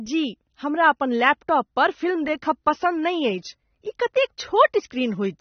जी। हमरा अपन लैपटॉप पर फिल्म देखब पसन्द नहि अछि। ई कतेक छोट स्क्रीन होइत